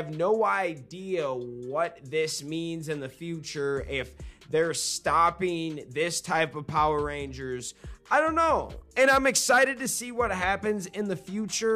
no idea what this means in the future if they're stopping this type of Power Rangers. I don't know. And I'm excited to see what happens in the future.